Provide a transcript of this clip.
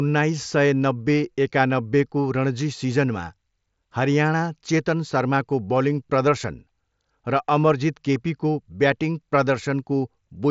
उन्नाइस सय नब्बे एकानब्बेको रणजी सिजनमा, हरियाणा चेतन सर्माको बलिङ प्रदर्शन र अमरजित केपीको ब्याटिङ प्रदर्शनको बुई